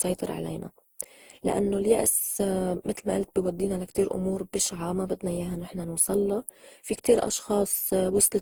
يسيطر علينا لأنّو اليأس متل ما ألت بي ودّينا لا كتير أمور بِشعة ما بدنا ياها نحن نوصلّا في كتير أشخاص وصلت